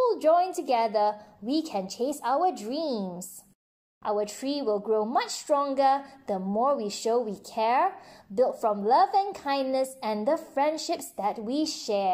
join together, we can chase our dreams. Our tree will grow much stronger the more we show we care, built from love and kindness and the friendships that we share.